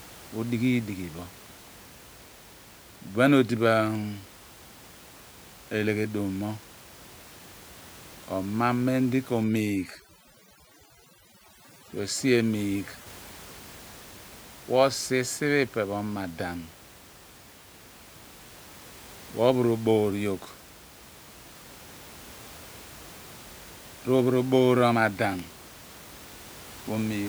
odighi udighi pho buen rdi bo olighi edum pho oma mem di ko mugh ku isi emiigh ku osi isi pho yepho omadan ku opho voboor yogh. r ophoroboon r' omadan ku omugh